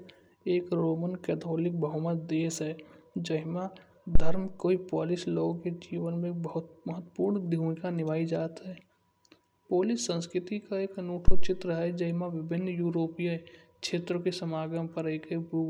एक Roman Catholic बहुमत देश है। जाहिं मा धर्म के पोलिश लोगों के जीवन में बहुत महत्वपूर्ण भूमिका निभाई जात है। पोलिश संस्कृति का एक अनोखा चित्र है। जैहिं मा विभिन्न यूरोपीय क्षेत्रों के समागम पर एक-एक